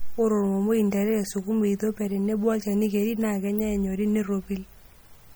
Ore olmomoi, nterere, sukuma e Ethopia tenebo enkchani keri naaa kenyai enyori nerropil.